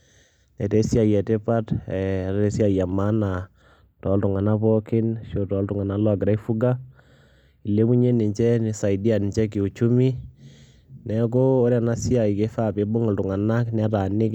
netaa esiai e tipat ee etaa esiai e maana tooltung'anak pookin ashu tooltung'anak ogira aifuga, ilepunye ninje, nisaidia ninje kiuchumi. Neeku ore ena siai kifaa piibung' iltung'anak netaaniki